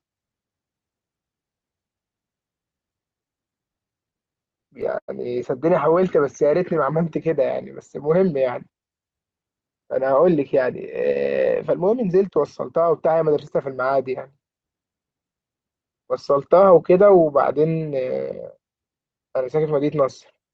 يعني صدقني حاولت بس يا ريتني ما عملت كده يعني بس مهم يعني انا هقول لك يعني آه، فالمهم نزلت وصلتها وبتاع هي مدرستها في المعادي يعني وصلتها وكده وبعدين آه، انا ساكن في مدينة نصر